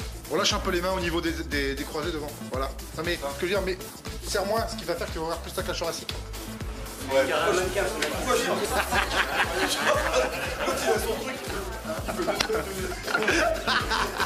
On lâche un peu les mains au niveau des, croisés devant. Voilà. Non mais, ce que je dire, mais serre moins, ce qui va faire que tu vas plus ta cage thoracique. Ouais,